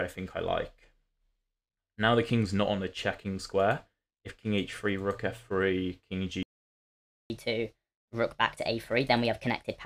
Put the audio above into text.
I think I like. Now the king's not on the checking square. If king h3, rook f3, king g2, rook back to a3, then we have connected